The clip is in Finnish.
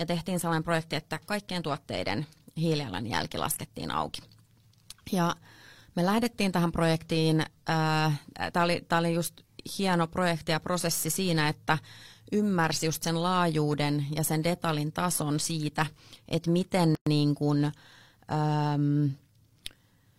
Ja tehtiin sellainen projekti, että kaikkien tuotteiden hiilijalanjälki laskettiin auki. Ja me lähdettiin tähän projektiin, äh, tämä oli, tää oli just hieno projekti ja prosessi siinä, että ymmärsi just sen laajuuden ja sen detaljin tason siitä, että miten niin kuin, ähm,